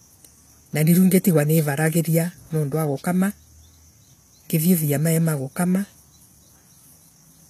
nanie riu njitigua nivaragiria nondu wa gukama ngiviuria maii ma gukoma